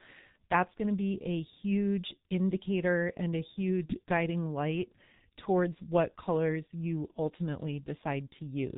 That's going to be a huge indicator and a huge guiding light towards what colors you ultimately decide to use.